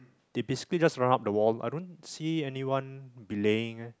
they basically just run up the wall I don't see anyone belaying leh